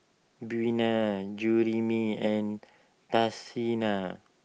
Buena Jerimy and Tashina